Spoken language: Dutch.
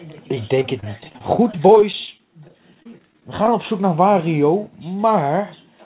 Ik denk het niet. Goed, boys. We gaan op zoek naar Wario. Maar,